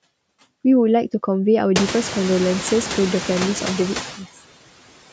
we would like to convey our deepest condolences to the families of the victims